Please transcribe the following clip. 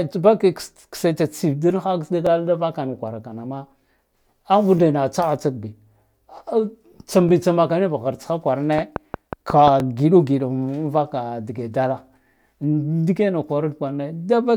vakets kskse tsit dinha dgal da vakena kwaraka nama aghbude nakha tsakha tskbi tsambitsamaka niv ghirtsa kwarane kagiɗugiɗam avaka dge dalah indikena kwarud kwarane davake